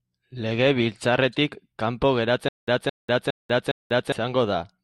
Legebiltzarretik kanpo geratzen izango da,